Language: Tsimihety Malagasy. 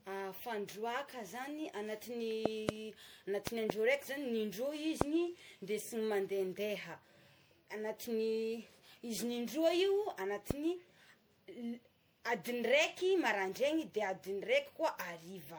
Fandroàka zany agnatin'ny agnatin'ny andro araiky zany indroa iziny no hindesigny mandendeha agnatin'ny izigny indroa io agnatin'ny l- adin'ny raiky maraindrainy de adin'ny raiky koa hariva